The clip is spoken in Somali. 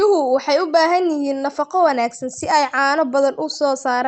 Riyuhu waxay u baahan yihiin nafaqo wanaagsan si ay caano badan u soo saaraan.